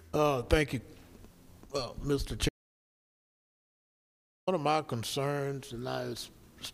Uh, thank you, uh, Mr. one of my concerns, and I